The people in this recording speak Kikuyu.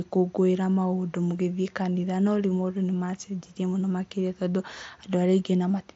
mũgĩkũngũĩra maũndũ, mũgĩthiĩ kanitha no rĩu maũndũ nimacenjirie mũno makĩria tondũ andũ arĩa aingĩ